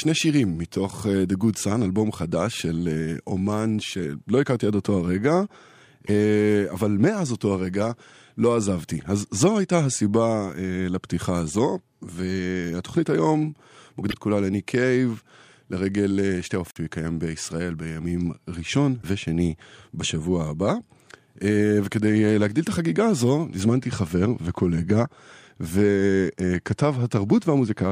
שני שירים מתוך אה, The Good Sun, אלבום חדש של אה, אומן שלא הכרתי עד אותו הרגע, אבל מאז אותו הרגע לא עזבתי. אז זו הייתה הסיבה לפתיחה הזו, והתוכנית היום מוקדשת כולה לני קייב. לרגל שתי הופעות שהוא יקיים בישראל בימים ראשון ושני בשבוע הבא. וכדי להגדיל את החגיגה הזו, הזמנתי חבר וקולגה וכתב התרבות והמוזיקה